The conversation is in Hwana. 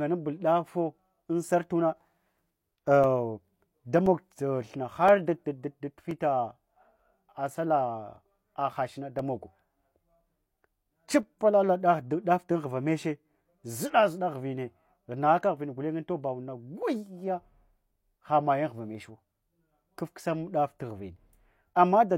dafo un sartuna auw damog thunna har fita sallah hashna damogo chubpa lala dafa ndunghuwa meche zuda zuda ghuuvinne nughaka ghufin guleng untoba undna goghya hamayun ghuva mechuwa kufkusa daf ghving amma